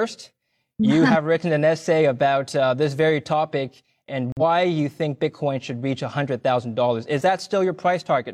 first. You have written an essay about uh, this very topic and why you think Bitcoin should reach $100,000. Is that still your price target,